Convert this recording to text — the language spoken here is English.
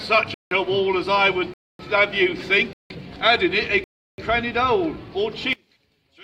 such a wall as I would have you think, had in it a crannied hole or chink, through which the